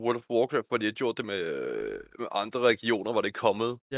World of Warcraft, hvor de har gjort det med, øh, med andre regioner, hvor det er kommet ja.